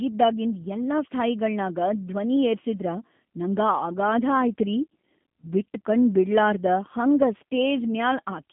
ಸಂಗೀತ್ದಾಗಿಂದ್‌ ಎಲ್ಲಾ ಸ್ಥಾಯಿಗಳ್ನಾಗ ಧ್ವನಿ ಏರಸಿದ್ರ ನಂಗ ಅಗಾಧ ಆಯ್ತರಿ, ಬಿಟ್ಟಕಣ್ ಬಡಿಲಾರ್ದ್ ಹಂಗ ಸ್ಟೇಜ್‌ ಮ್ಯಾಲ್